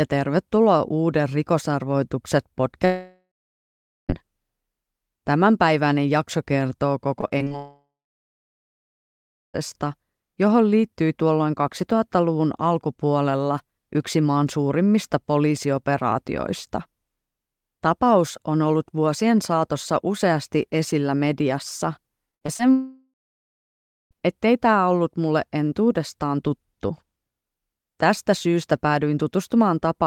ja tervetuloa uuden Rikosarvoitukset podcast-jakson Tämänpäiväinen jakso kertoo koko Englantia tapauksesta, johon liittyy tuolloin 2000-luvun alkupuolella yksi maan suurimmista poliisioperaatioista. Tapaus on ollut vuosien saatossa useasti esillä mediassa, ja sen ettei tämä ollut mulle entuudestaan tuttu. Tästä syystä päädyin tutustumaan